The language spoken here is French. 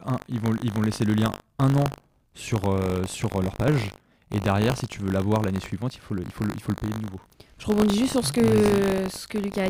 un, ils, vont, ils vont laisser le lien un an sur, euh, sur leur page et derrière, si tu veux l'avoir l'année suivante, il faut, le, il, faut il faut le payer de nouveau. Je rebondis juste sur ce que, ce que Lucas a